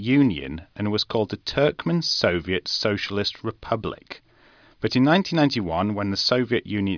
Union and was called the Turkmen Soviet Socialist Republic. But in 1991, when the Soviet Union